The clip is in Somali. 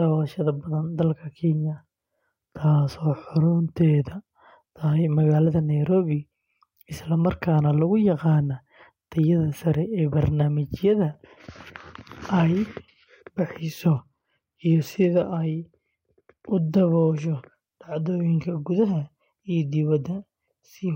daawashada badan dalka Kenya, taasoo xarunteedu tahay magaalada Nairobi, isla markaana lagu yaqaan tayada sare ee barnaamijyada ay baahiso iyo sida ay u daboosho dhacdooyinka gudaha iyo dibadda si